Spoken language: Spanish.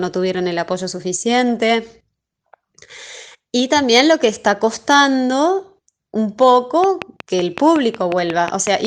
no tuvieron el apoyo suficiente. Y también lo que está costando un poco que el público vuelva. O sea, y